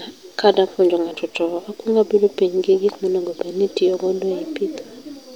kada puonjo ng'ato to akwonga bedo piny gi gik monego bed ni itio godo e pitho.